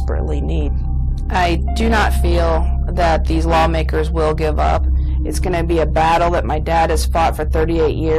desperately need. I do not feel that these lawmakers will give up. It's going to be a battle that my dad has fought for 38